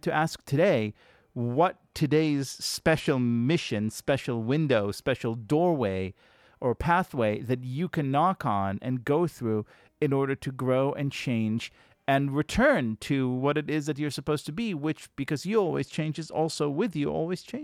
to ask today what today's special mission, special window, special doorway or pathway that you can knock on and go through in order to grow and change and return to what it is that you're supposed to be, which, because you always change, is also with you always changing.